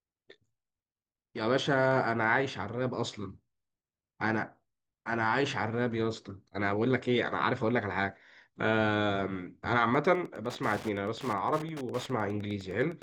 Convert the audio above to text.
يا باشا انا عايش على الراب اصلا انا انا عايش على الراب يا اسطى انا بقول لك ايه انا عارف اقول لك على حاجه آم، انا عامه بسمع اتنين انا بسمع عربي وبسمع انجليزي حلو